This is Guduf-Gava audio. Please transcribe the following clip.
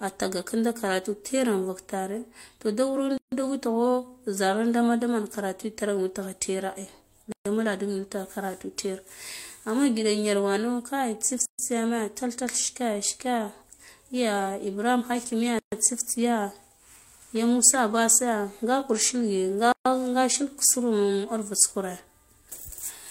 a tage kinda karatu tera iwak trare to nda wuro nda witgho zorar da ma da mena karatu itar tera ai da bulalu iter karatu tera amma giɗo yar wino kai tsif tsiyane tath tath ke ye ibrahim hakime in tsiftsiya ya musa abbase nga kur shilge nga nga shil kusk avas kure